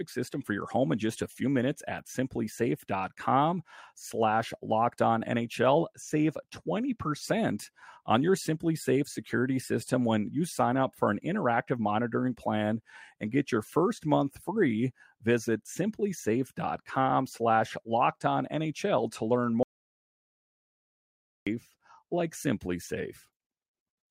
system for your home in just a few minutes at simplisafe.com slash locked on NHL. Save 20% on your SimpliSafe security system when you sign up for an interactive monitoring plan and get your first month free. Visit simplisafe.com slash locked on NHL to learn safe like SimpliSafe.